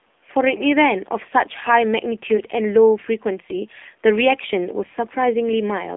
for an event of such high magnitude and low frequency the reaction was surprisingly mild